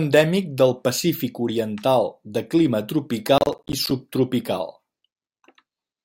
endèmic del Pacífic oriental de clima tropical i subtropical.